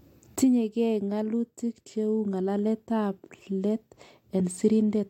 Tinyenge ngalalutik cheu ngalaletab ab let en sirisindet